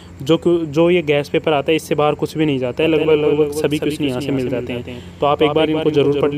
जो जो ये गैस पेपर आता है इससे बाहर कुछ भी नहीं जाता है लगभग लगभग सभी क्वेश्चन यहाँ से मिल जाते हैं तो आप एक बार इनको ज़रूर पढ़